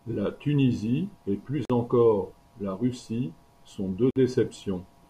La Tunisie et, plus encore, la Russie, sont deux déceptions.